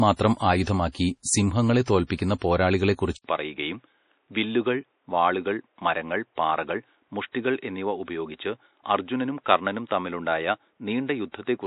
മാത്രം ആയുധമാക്കി സിംഹങ്ങളെ തോൽപ്പിക്കുന്ന പോരാളികളെക്കുറിച്ച് പറയുകയും വില്ലുകൾ, വാളുകൾ, മരങ്ങൾ, പാറകൾ, മുഷ്ടികൾ എന്നിവ ഉപയോഗിച്ച് അർജുനനും കർണ്ണനും തമ്മിലുണ്ടായ നീണ്ട യുദ്ധത്തെക്കുറിച്ച്